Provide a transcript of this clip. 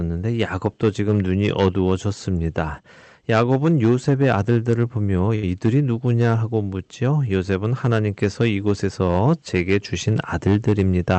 되었었는데 야곱도 지금 눈이 어두워졌습니다. 야곱은 요셉의 아들들을 보며 이들이 누구냐 하고 묻지요. 요셉은 하나님께서 이곳에서 제게 주신 아들들입니다